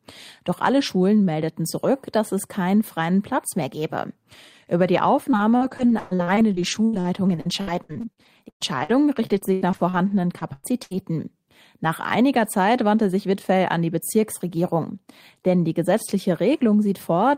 Doch alle Schulen meldeten zurück, dass es keinen freien Platz mehr gebe. Über die Aufnahme können alleine die Schulleitungen entscheiden. Die Entscheidung richtet sich nach vorhandenen Kapazitäten. Nach einiger Zeit wandte sich Wittfell an die Bezirksregierung, denn die gesetzliche Regelung sieht vor,